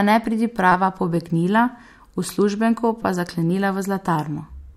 nepridiprava pobegnila, uslužbenko pa zaklenila v zlatarno.